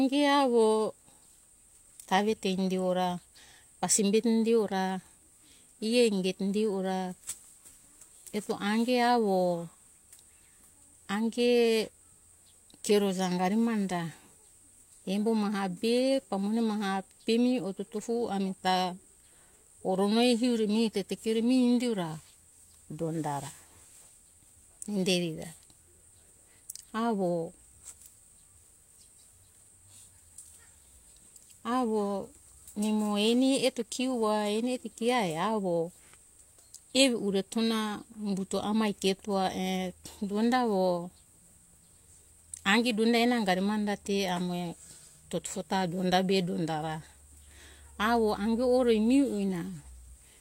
avo tave te indi ora pasimbe eto indi ora ie e ingito indi ora eto ange avo ange keroja angari mane ra embo maha be pamone maha pemi tofo ami ta oro mo hito ke mo ingi ora donda ra inderi ra avo, avo nimo eni eto kio a eni eto kia avo evi uretona umbuto amai to a e donda avo ange donda enga ari mane ra te amo tofo ta donda be donda ra avo ange ore miho ue na